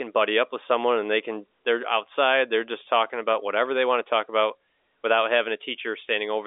can buddy up with someone and they can they're outside, they're just talking about whatever they want to talk about without having a teacher standing over